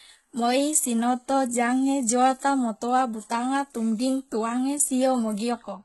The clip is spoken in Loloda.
Moi sinoto jange joata motoa butanga tumding tuange sio mogioko.